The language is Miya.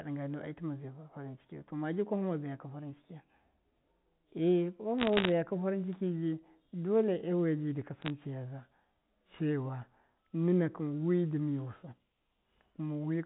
dinga ndu ai tɨma ze farin cikiyu, to maji kwahɨma zaya kɨ farin cikiya, e kwahima zayaki farin ciki ji dole ji ewuya ji dɨ ka san cayaza cewa nɨnakɨn wɨ dɨ miyusɨ kuma